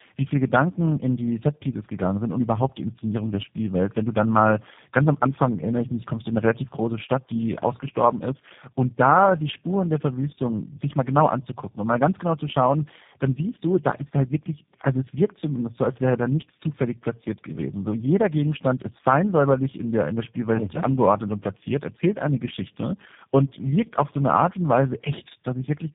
wie viel Gedanken in die Setpieces gegangen sind und überhaupt die Inszenierung der Spielwelt. Wenn du dann mal ganz am Anfang, erinnere ich mich, kommst du in eine relativ große Stadt, die ausgestorben ist und da die Spuren der Verwüstung sich mal genau anzugucken und mal ganz genau zu schauen, dann siehst du, da ist halt wirklich, also es wirkt zumindest so, als wäre da nichts zufällig platziert gewesen. So jeder Gegenstand ist fein säuberlich in der, in der Spielwelt mhm. angeordnet eingeordnet und platziert, erzählt eine Geschichte und wirkt auf so eine Art und Weise echt, dass ich wirklich